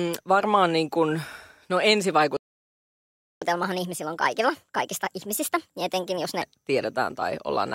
Mm, varmaan niin kuin No ensivaikutelmahan ihmisillä on kaikilla, kaikista ihmisistä. Ja etenkin jos ne tiedetään tai ollaan